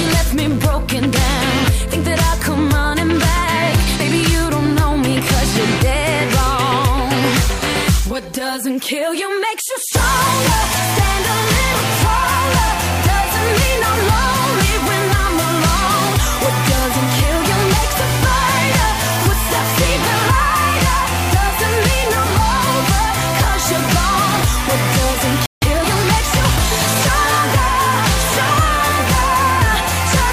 doesn't kill you, makes you stronger Stand a little taller